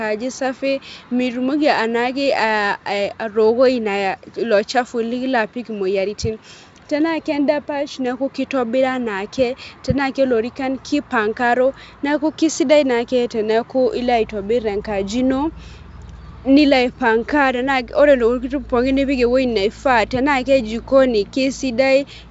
enkaji safi mitumoki anaakij atokoi ilo chafu likilo apiki imoyiaritin tena kedapash neeku kitobira anaake tena kelorikan kipankaro neeku kisidai naake teneeku ilo aitobir enkaji ino nilo aipanka ore intokitin pookin nipik eweji neifaa tena ke jikoni kisidai